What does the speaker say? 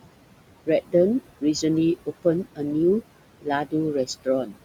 Redden recently opened A New Ladoo Restaurant